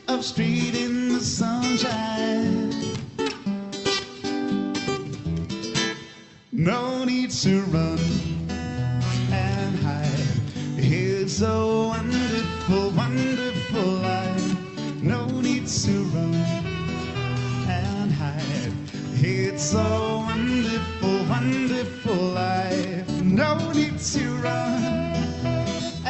Up street in the sunshine. No need to run and hide. It's a wonderful, wonderful life. No need to run and hide. It's a wonderful, wonderful life. No need to run.